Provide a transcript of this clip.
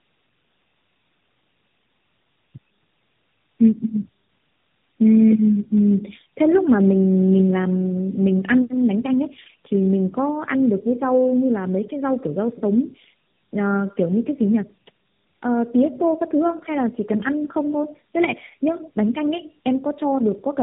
ừ. Ừ, ừ. Thế lúc mà mình mình làm mình ăn bánh canh ấy thì mình có ăn được với rau như là mấy cái rau kiểu rau sống ờ, kiểu như cái gì nhỉ Ờ, tía tô các thứ không hay là chỉ cần ăn không thôi với lại nhá bánh canh ấy em có cho được có cần